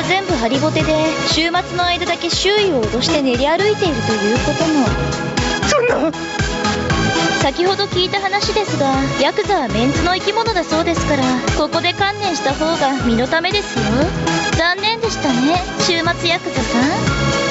全部ハリボテで週末の間だけ周囲を脅して練り歩いているということもそんな先ほど聞いた話ですがヤクザはメンズの生き物だそうですからここで観念した方が身のためですよ残念でしたね週末ヤクザさん